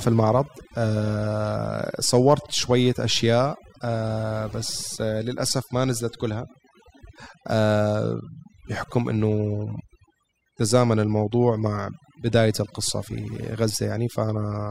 في المعرض آه، صورت شويه اشياء آه، بس آه، للاسف ما نزلت كلها بحكم انه تزامن الموضوع مع بدايه القصه في غزه يعني فانا